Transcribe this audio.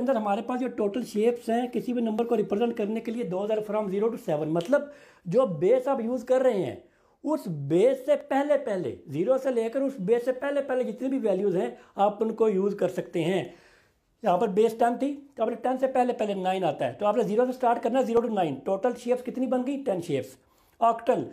अंदर हमारे पास जो टोटल शेप्स हैं किसी भी नंबर को रिप्रेजेंट करने के लिए दो हज़ार फ्राम ज़ीरो टू सेवन मतलब जो बेस आप यूज़ कर रहे हैं उस बेस से पहले पहले ज़ीरो से लेकर उस बेस से पहले पहले जितनी भी वैल्यूज़ हैं आप उनको यूज़ कर सकते हैं यहाँ पर बेस टेन थी तो आपने टेन से पहले पहले नाइन आता है तो आपने ज़ीरो से स्टार्ट करना zero to nine total shapes कितनी बन गई टेन शेप्स ऑक्टल